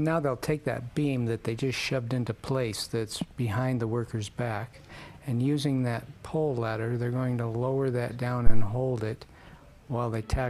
now they'll take that beam that they just shoved into place that's behind the worker's back, and using that pole ladder, they're going to lower that down and hold it while they tack